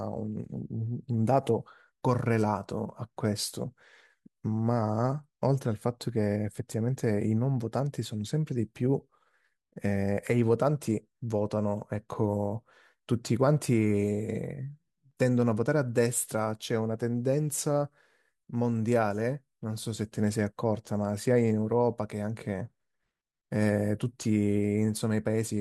un, un- un dato correlato a questo, ma oltre al fatto che effettivamente i non votanti sono sempre di più, eh, e i votanti votano, ecco, tutti quanti tendono a votare a destra, c'è una tendenza mondiale, non so se te ne sei accorta, ma sia in Europa che anche eh, tutti, insomma, i paesi